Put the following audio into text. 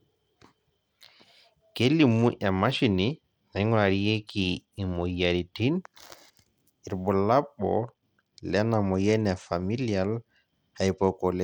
kelimu emashini naingurarieki imoyiaritin irbulabol lena moyian e Familial